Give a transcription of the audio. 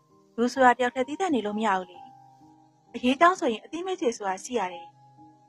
လူဆိုတာတယောက်တည်းသိတတ်နေလို့မရဘူးလေအရေးကြောင်းဆိုရင်အသိမိတ်ဆွေဆိုတာရှိရတယ်